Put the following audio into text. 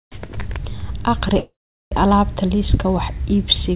akhri alaabta liiska wax iibsiga